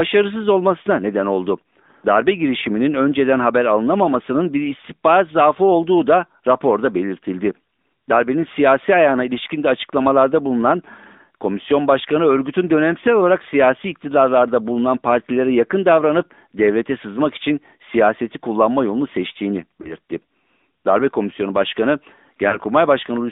başarısız olmasına neden oldu. Darbe girişiminin önceden haber alınamamasının bir istihbarat zaafı olduğu da raporda belirtildi. Darbenin siyasi ayağına ilişkin de açıklamalarda bulunan Komisyon başkanı örgütün dönemsel olarak siyasi iktidarlarda bulunan partilere yakın davranıp devlete sızmak için siyaseti kullanma yolunu seçtiğini belirtti. Darbe komisyonu başkanı Genelkurmay Başkanı Hulusi